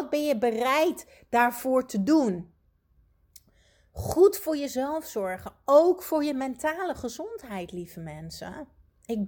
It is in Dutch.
ben je bereid daarvoor te doen. Goed voor jezelf zorgen, ook voor je mentale gezondheid, lieve mensen. Ik